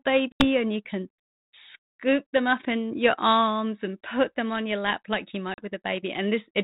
baby," and you can scoop them up in your arms and put them on your lap like you might with a baby. And this it